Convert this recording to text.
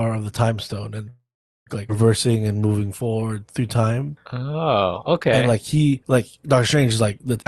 of the time stone and like reversing and moving forward through time. Oh, okay. And like he, like Doctor Strange is like the